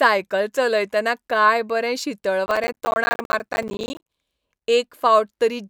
cycle चलयतना काय बरें शीतळ वारें तोंडार मारता न्ही, एक फावट तरी